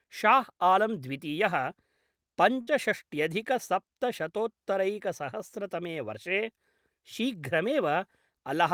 शाह् आलम् द्वितीयः पञ्चषष्ट्यधिकसप्तशतोत्तरैकसहस्रतमे वर्षे शीघ्रमेव